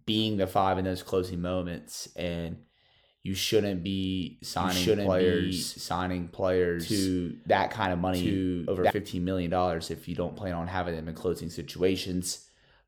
being the five in those closing moments, and you shouldn't be signing players to that kind of money over $15 million if you don't plan on having them in closing situations.